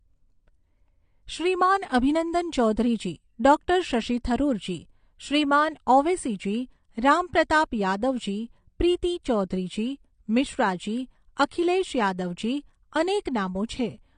શ્રીમાન Abhinandan Chaudharyji, doctor Shashi Tharoorji, Shriman Owaisiji, Rampratap Yadavji, Preeti Chaudharyji, Mishraji, Akhilesh Yadavji, અનેક નામો છે,